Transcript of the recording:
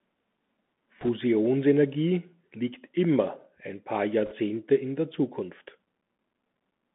Fusionsenergie liegt immer ein paar Jahrzehnte in der Zukunft.